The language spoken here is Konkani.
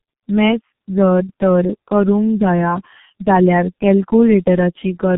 मॅथ्स जर तार करुंग जाय जाल्यार कॅलक्यूलटराची